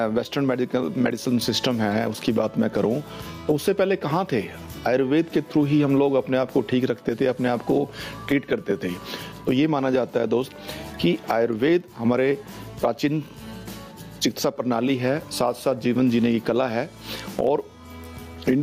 western medical medicine system है उसकी बात मैं करूँ तो उससे पहले कहाँ थे आयुर्वेद के थ्रू ही हम लोग अपने आप को ठीक रखते थे अपने आप को ट्रीट करते थे तो ये माना जाता है दोस्त कि आयुर्वेद हमारे प्राचीन चिकित्सा प्रणाली है साथ साथ जीवन जीने की कला है और